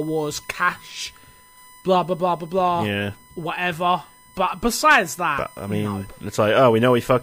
Wars cash, blah blah blah blah blah, yeah, whatever. But besides that, but, I mean, no. it's like, oh, we know we fucked